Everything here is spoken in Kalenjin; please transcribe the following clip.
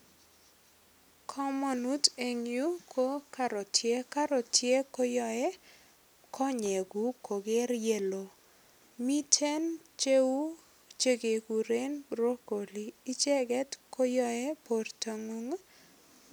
kamanut eng yu ko karotiek. Karotiek koyoe konyeguk koger yeloo. Miten cheu chekekuren brocolli. Icheget koyoe bortangung